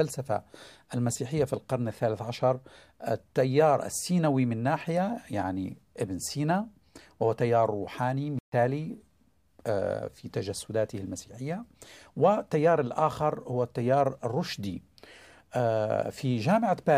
المسيحية في القرن الثالث عشر التيار السينوي من ناحية يعني ابن سينا وهو تيار روحاني مثالي آه، في تجسداته المسيحية وتيار الآخر هو التيار الرشدي آه، في جامعة